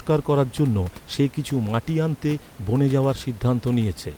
করার জন্য, সে কিছু মাটি আনতে, বনে যাওয়ার সিদ্ধান্ত নিয়েছে।